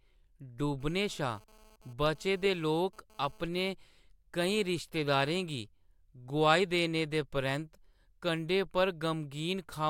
डुब्बने शा बचे दे लोक अपने केईं रिश्तेदारें गी गोआई देने दे परैंत्त कंढे पर गमगीन